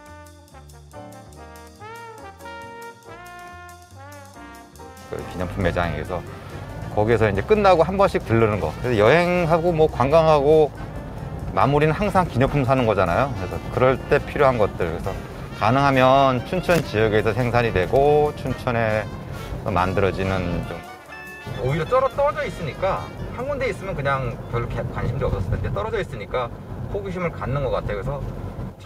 그 기념품 매장에서 거기에서 이제 끝나고 한 번씩 들르는 거 그래서 여행하고 뭐 관광하고 마무리는 항상 기념품 사는 거잖아요 그래서 그럴 때 필요한 것들 그래서 가능하면 춘천 지역에서 생산이 되고 춘천에 만들어지는 좀 오히려 떨어, 떨어져 있으니까 한 군데 있으면 그냥 별로 관심도 없었을 텐데 떨어져 있으니까 호기심을 갖는 것 같아요 그래서